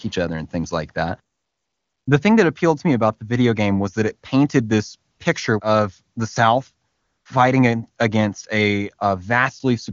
each other and things like that. The thing that appealed to me about the video game was that it painted this picture of the South fighting against a, a vastly